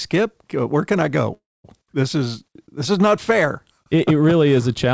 skip? Where can I go? This is this is not fair. it, it, really is a